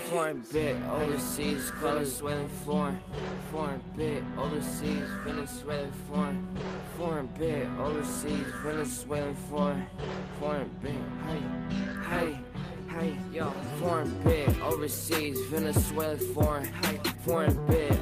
Foreign bit overseas, color foreign. Foreign bit overseas, Venezuelan foreign. Foreign bit overseas, Venezuelan foreign. Foreign bit, hey, hey. Hey, yo, foreign bit overseas, Venezuelan foreign. Foreign bit